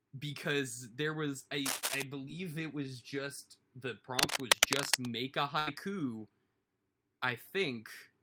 because there was I I believe it was just the prompt was just make a haiku. I think